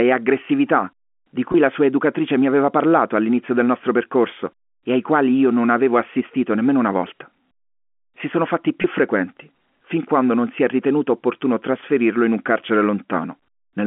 e aggressività, di cui la sua educatrice mi aveva parlato all'inizio del nostro percorso e ai quali io non avevo assistito nemmeno una volta, si sono fatti più frequenti, fin quando non si è ritenuto opportuno trasferirlo in un carcere lontano, nel